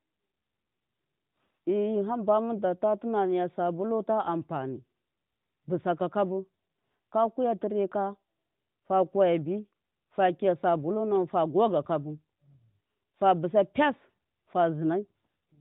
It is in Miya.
Ii hamba mɨn data tɨnani sabulu ta ampani bɨsaka kabɨ ka kuya tɨrɨ ka fa kuwa bi fa kiya sabulu nafu fa goga kabɨ fa busa pyas fa zɨnai